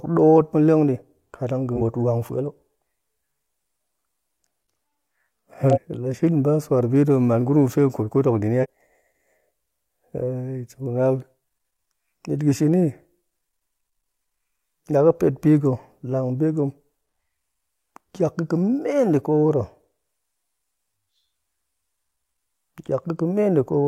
ɗoot ma̱ leng ni, ƙat an ga̱n goot wang fuel, hen la shin ba swar bi na̱ hen man gurum ga̱fe hen kut kut hok nda̱ ni ɓit ga̱ shini, laga̱ pet biga̱, lang biga̱ ƙiak ga̱ ga̱me nda̱ kowuro-ƙiak ga̱ ga̱me nda̱ kowuro,